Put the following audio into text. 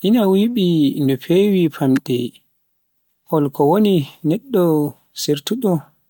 Ina weeɓi no feewi faamde hol ko woni neɗɗo ceertuɗo.